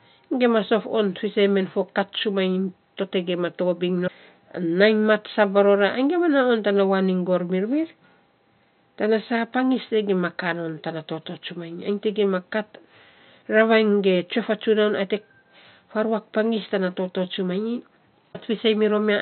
ai gima sof on fiisen men fo kat tsumainyi to te gima to biny an nainy mat sab varora, ai gima naa on tana vaan iny gormirmir, tana saa pangis te gima kaa non tana toto tsumanyi, ain te gima kat ravei ge tsue of a tsunaun ai te faruak pangis tana toto tsumanyi, mat fiisen mirom ya,